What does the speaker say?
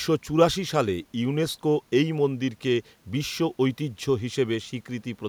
চুরাশি সালে ইউনেস্কো এই মন্দিরকে বিশ্বঐতিহ্য হিসেবে স্বীকৃতি